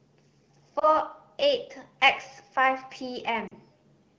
four eight X five P M